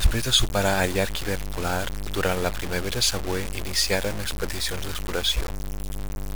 Després de superar el llarg hivern polar, durant la primavera següent iniciaren expedicions d'exploració.